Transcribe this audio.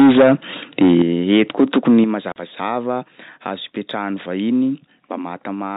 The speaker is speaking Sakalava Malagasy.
seza de eto koa tokony mazavazava azo ipetrahan'ny vahiny mba mahatama